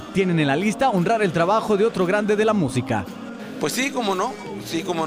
Tienen en la lista honrar el trabajo de otro grande de la música. Pues sí, como no, sí, como